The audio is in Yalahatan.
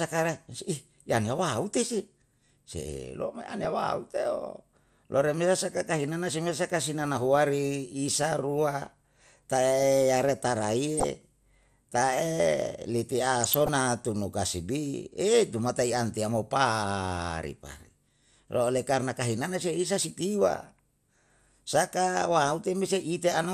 sakara yana wa ute sei? Seilo yana wauteo. Loremesa saka kahinana sehingga saka sinanahuari, isa rua tae yare tara iye, ta e liti a sona tunu kasibi tumata i an tiyamo pa'a rima. Oleh karna kahinane sia isa si tiwa, saka waute me se ite ana